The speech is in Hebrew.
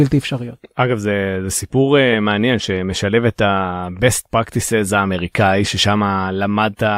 בלתי אפשריות. אגב זה, זה סיפור אה, מעניין שמשלב את ה-best practices האמריקאי ששם למדת